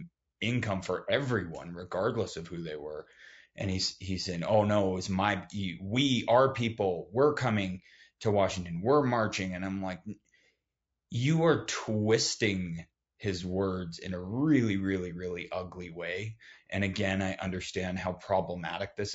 income for everyone, regardless of who they were. And he's he's saying, "Oh no, it's my we are people. We're coming to Washington. We're marching." And I'm like, "You are twisting his words in a really, really, really ugly way." And again, I understand how problematic this